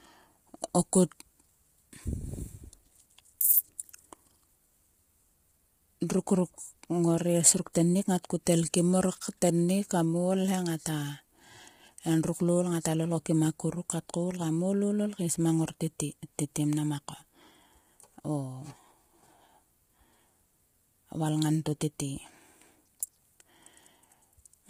o kut druk ruk ngor es ruk tennik ngat kut elkim mor tennik kam ol he ngota. Endruk loul ngata lol ko kim akuruk kat koul kam ol ol kaes kim mor tete. Tete mnam o valngan to tete.